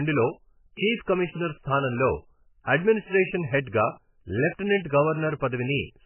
రెండులో chief commissioner స్థానంలో administration హెడ్గా లెఫ్టినెంట్ గవర్నర్ పదవిని